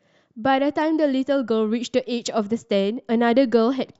by the time the little girl reached the edge of the stand another girl had